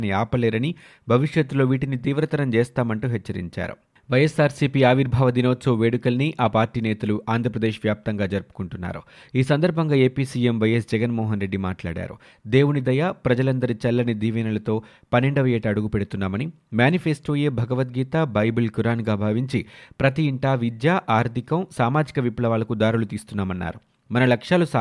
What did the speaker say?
ఆపలేరని భవిష్యత్తులో వీటిని తీవ్రతరం చేస్తామంటూ హెచ్చరించారు వైఎస్ఆర్సీపీ ఆవిర్భావ దినోత్సవ వేడుకల్ని ఆ పార్టీ నేతలు ఆంధ్రప్రదేశ్ వ్యాప్తంగా జరుపుకుంటున్నారు ఈ సందర్భంగా AP CM YS Jaganmohan Reddy మాట్లాడారు దేవుని దయ ప్రజలందరి చల్లని దీవెనలతో పన్నెండవ ఏట అడుగు పెడుతున్నామని మేనిఫెస్టోయే భగవద్గీత బైబిల్ ఖురాన్గా భావించి ప్రతి ఇంటా విద్య ఆర్థికం సామాజిక విప్లవాలకు దారులు తీస్తున్నామన్నారు మన లక్ష్యాలు